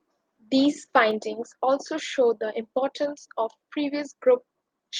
These findings also show the importance of previous group